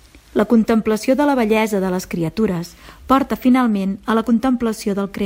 La contemplació de la bellesa de les criatures porta finalment a la contemplació del